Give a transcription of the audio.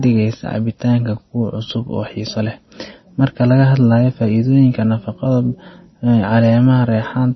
dhigaysa cabitaanada kuwo cusub oo xiiso leh. Marka laga hadlayo faa’iidooyinka nafaqo ee caleemaha reexanta,